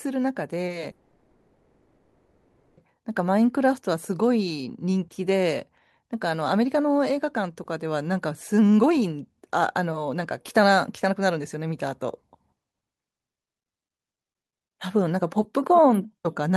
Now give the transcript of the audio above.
する中で、なんかマインクラフトはすごい人気で、なんかあの、アメリカの映画館とかでは、なんかすんごい、あ、あの、なんか汚、汚くなるんですよね、見た後。多分、なんかポップコーンとか投